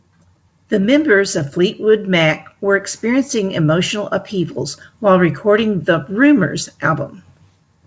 The members of Fleetwood Mac were experiencing emotional upheavals while recording the "Rumours" album.